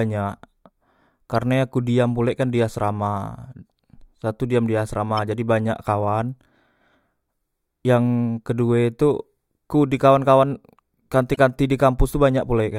banyak karne aku diam pulek kan diasrama da tu diam diasrama jadi banyak kawan yang kedue tu ku di kawan kawan kanti kanti dikampus tu banyak pulek